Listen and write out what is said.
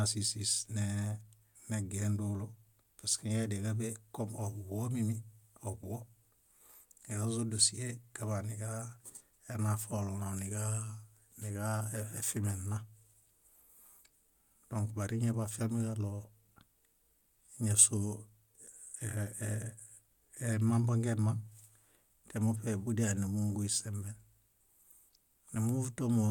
sísis ne- negien dólo pask káidianiġaḃe kom oḃuo mími, oḃuo, níġazodosihe kaḃaniġaena foluno niġa- niġaefimenna. Dõk bariŋe boafiamiġaɭo ñásoo e- e- emambongemaŋ temuṗe budiale núḃungui semben. Núhutomoo